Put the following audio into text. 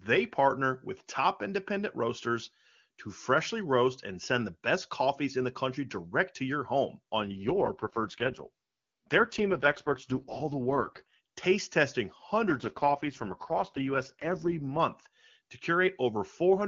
they partner with top independent roasters to freshly roast and send the best coffees in the country direct to your home on your preferred schedule. Their team of experts do all the work, taste testing hundreds of coffees from across the US every month to curate over